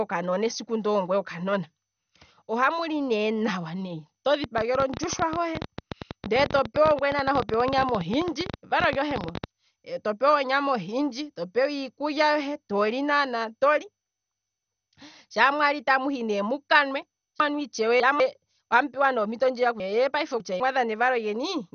okanona esiku ndoo ongweye wa ninga okanona, ohamuli nee nawa ne, to dhipagelwa ondjushwa hohe, ndee to pewa ongwee nana ho pewa onyama ohindji, evalo lyohe mos, topewa onyama ohindji, topewa iikulya oyindji toli naana toli, shaa mwali tamu hi ne mukanwe, sha mwali ne ohamu pewa ompito ndjiya kutya payife omwadhana evalo lyeni,